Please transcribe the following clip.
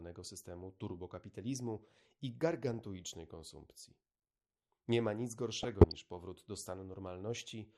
systemu turbokapitalizmu i gargantuicznej konsumpcji. Nie ma nic gorszego niż powrót do stanu normalności,